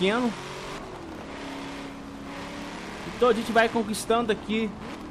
pequeno. Então a gente vai conquistando aqui